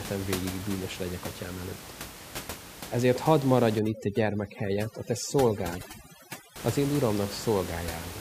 végig bűnös legyek atyám előtt. Ezért hadd maradjon itt a gyermek helyett, a te szolgád, az én uramnak szolgájául.